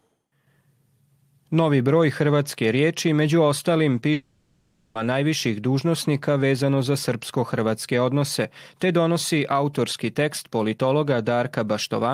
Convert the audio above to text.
Novi broj hrvatske riječi među ostalim piše najviših dužnosnika vezano za srpsko-hrvatske odnose, te donosi autorski tekst politologa Darka Baštovanovića